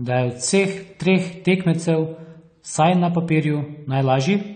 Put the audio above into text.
da je od vseh treh tekmecev, vsaj na papirju, najlažji?